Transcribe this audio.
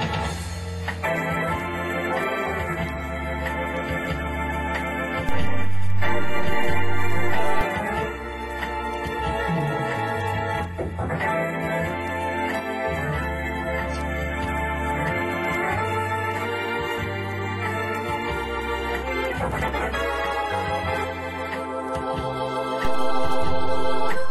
for you.